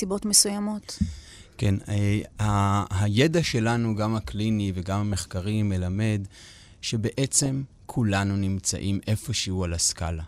מסוימות? כן, אה, ה- הידע שלנו, גם הקליני וגם המחקרי, מלמד שבעצם כולנו נמצאים איפשהו על הסקאלה.